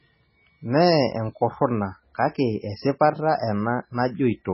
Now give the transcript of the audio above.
Mee enkurruna kake esipata ena najoito